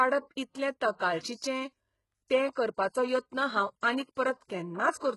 काडप इतलें तकालशीचें, तें करपाचो यत्न हांव आनीक परत केन्नाच